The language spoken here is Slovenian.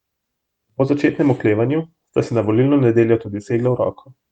Po začetnem oklevanju sta si na volilno nedeljo tudi segla v roko.